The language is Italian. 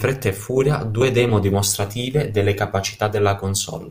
fretta e furia due demo dimostrative delle capacità della console.